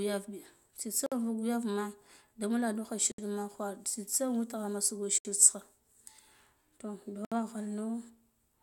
ya tsitsa nga gu yarma da maman dukha shiri kuwa tsitsa in witgha ma sugo to dugha ghan no